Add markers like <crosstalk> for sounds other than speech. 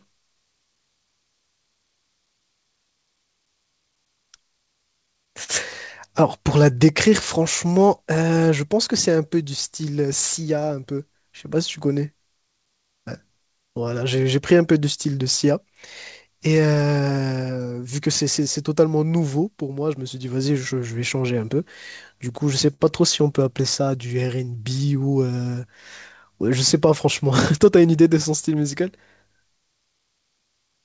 Alors, pour la décrire, franchement, euh, je pense que c'est un peu du style euh, Sia, un peu. Je sais pas si tu connais. Ouais. Voilà, j'ai j'ai pris un peu du style de Sia. Et euh, vu que c'est c'est- c'est totalement nouveau pour moi, je me suis dit, vas-y, je, je vais changer un peu. Du coup, je sais pas trop si on peut appeler ça du R&B ou... Euh... ouais, je sais pas, franchement. <laughs> Toi, t'as une idée de son style musical?